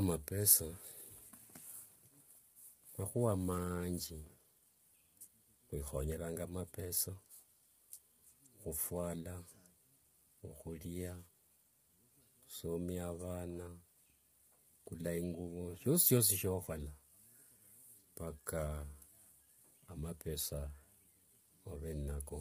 mapesa makhua manji kwikhonyeranga kwikhonyeranga mapesa khufuala khurira khusomia avana khukula inguvo sioshisioshi shiokhola paka amapesa ove ninako